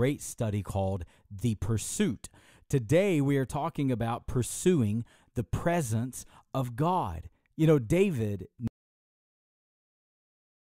study called The Pursuit. Today, we are talking about pursuing the presence of God. You know, David knew